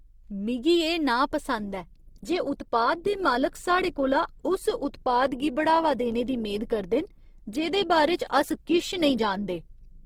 मिगी एह् नापसंद ऐ जे उत्पाद दे मालक साढ़े कोला उस उत्पाद गी बढ़ावा देने दी मेद करदे न जेह्‌दे बारे च अस किश नेईं जानदे।